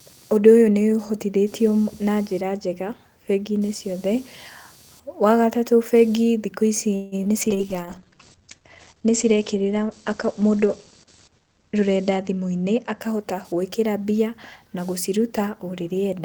ũndũ ũyũ nĩũhotithĩtio na njĩra njega bengi-inĩ ciothe. Wa gatatũ, bengi thikũ ici nĩciraiga nĩcirekĩrĩra mũndũ rũrenda thimũ-inĩ, akahota gwĩkĩra mbia na gũciruta o rĩrĩa enda.